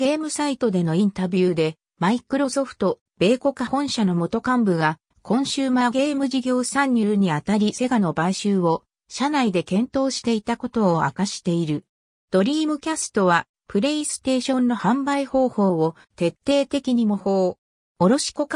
ゲームサイトでのインタビューで、マイクロソフト、米国本社の元幹部が、コンシューマーゲーム事業参入にあたりセガの買収を、社内で検討していたことを明かしている。ドリームキャストは、プレイステーションの販売方法を徹底的に模倣。卸子